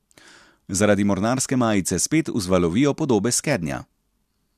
Zaradi mornarske majice spet vzvalovijo podobe s skednja.